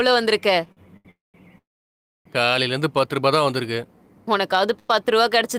எவ்வளோ வந்திருக்கு இருந்து பத்து ரூபா தான் வந்திருக்கு உனக்காவது பத்து ரூபா கிடைச்சது